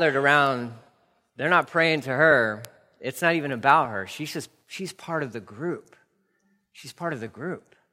around, they're not praying to her. It's not even about her. She's just, she's part of the group. She's part of the group.